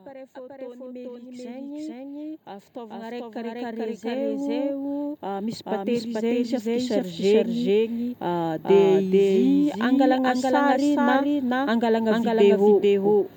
Appareil photo numérique zegny, fitaovagna raiky carrécarré zay io, misy batterie zay izy afaka ichargegny. Dia izy angalagna sary na angalagna video.